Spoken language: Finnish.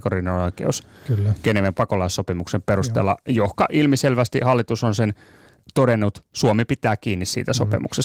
kategorinen oikeus Kyllä. Geneven pakolaissopimuksen perusteella, joka ilmiselvästi hallitus on sen todennut, Suomi pitää kiinni siitä mm. sopimuksesta.